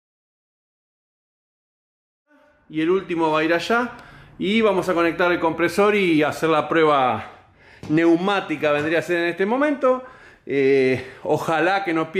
Acá viene el otro cuadro de válvula que va a ir allá. Y el último va a ir allá. Y vamos a conectar el compresor y hacer la prueba neumática vendría a ser en este momento. Eh, ojalá que no